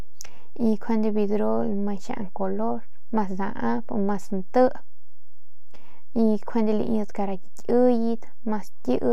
Y kuande biu dru lame xiaun color mas daap mas nti y nkujande lai mas kieyit mas